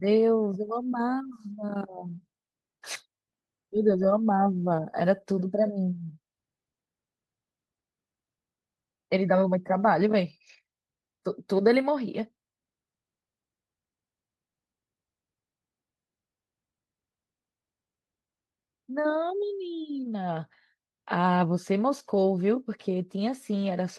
Deus, eu amava. Meu Deus, eu amava. Era tudo pra mim. Ele dava muito trabalho, velho. Tudo ele morria. Não, menina. Ah, você moscou, viu? Porque tinha assim, era só